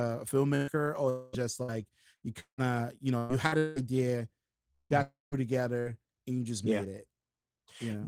a filmmaker or just like you kind of you know you had an idea got together and you just made yeah. it yeah.